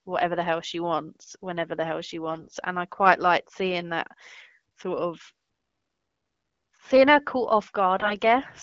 whatever the hell she wants, whenever the hell she wants. And I quite like seeing that sort of seeing her caught off guard, I guess.